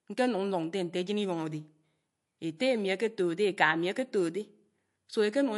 nkénùñ nlùñ dé ntéjèn ilùñ ade. Étè ámi ákétedé, èkà àmi áketòde ékénùñ